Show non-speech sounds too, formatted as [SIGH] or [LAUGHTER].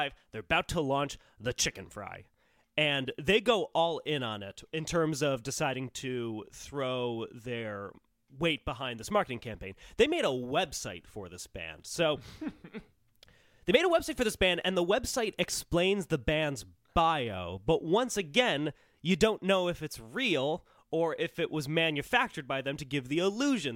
they're about to launch the chicken fry. And they go all in on it in terms of deciding to throw their weight behind this marketing campaign. They made a website for this band. So [LAUGHS] they made a website for this band, and the website explains the band's bio. But once again, you don't know if it's real or if it was manufactured by them to give the illusion